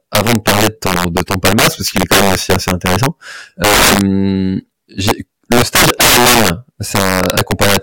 de parler de ton de ton palmarès parce qu'il est quand même aussi assez intéressant. J'ai le stage AMM, c'est un accompagnateur